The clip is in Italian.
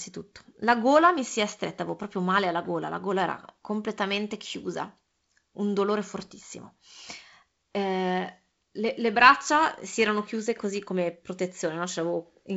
innanzitutto. La gola mi si è stretta, avevo proprio male alla gola, la gola era completamente chiusa, un dolore fortissimo. Eh, le, le, braccia si erano chiuse così come protezione, no? ce cioè, l'avevo